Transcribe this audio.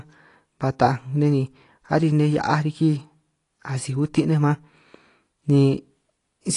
ba taaj nej ni arij nej hia'aj riki asij utin' nej man ni